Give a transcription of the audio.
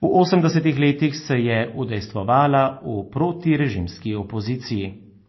V osemdesetih letih se je udejstvovala v protirežimski opoziciji.